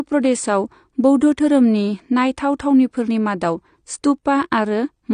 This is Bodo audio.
प्रदेशाव बौद्ध धोरोमनि नायथाव थावनिफोरनि मादाव स्तुपा आरो